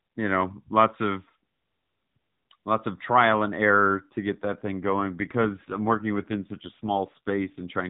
you know, lots of lots of trial and error to get that thing going because I'm working within such a small space and trying